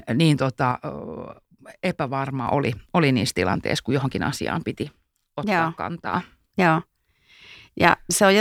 niin tota, epävarma oli, oli niissä tilanteissa, kun johonkin asiaan piti ottaa Joo. kantaa. Joo. Ja se on